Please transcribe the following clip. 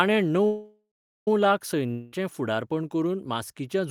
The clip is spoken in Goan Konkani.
ताणें णव लाख सैन्याचें फुडारपण करून मास्कीच्या